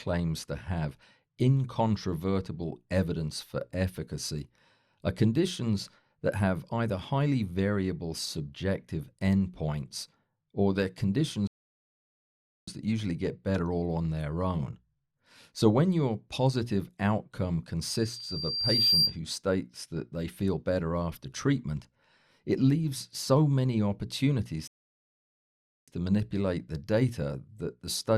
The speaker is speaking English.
claims to have incontrovertible evidence for efficacy are conditions that have either highly variable subjective endpoints or they're conditions that usually get better all on their own. So, when your positive outcome consists of a patient who states that they feel better after treatment, it leaves so many opportunities to manipulate the data that the studies